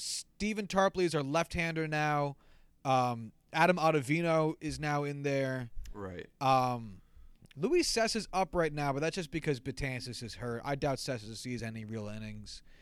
Stephen Tarpley is our left-hander now. Um, Adam Ottavino is now in there. Right. Um, Luis Sess is up right now, but that's just because Betances is hurt. I doubt Sess sees any real innings.